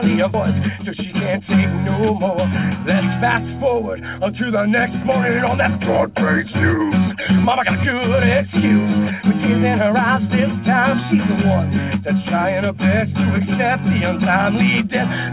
noise till she can't take no more. Let's fast forward until the next morning on that broad-based news. Mama got a good excuse, with tears in her eyes this time. She's the one that's trying her best to accept the untimely death